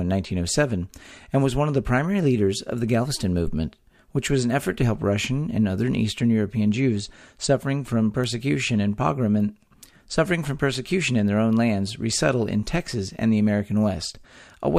in 1907 and was one of the primary leaders of the Galveston movement, which was an effort to help Russian and other Eastern European Jews suffering from persecution and pogrom in, suffering from persecution in their own lands resettle in Texas and the American West, away